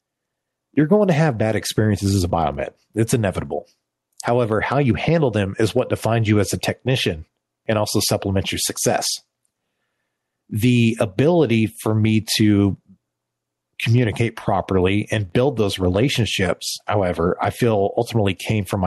You're going to have bad experiences as a biomed, it's inevitable. However, how you handle them is what defines you as a technician and also supplements your success. The ability for me to communicate properly and build those relationships, however, I feel ultimately came from my